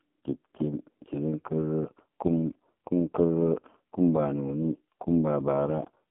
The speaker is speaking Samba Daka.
dittim, dittim kerere, kum, kumkerere, kumba noni, kumba bara,